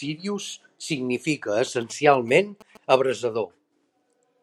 Sírius significa essencialment abrasador.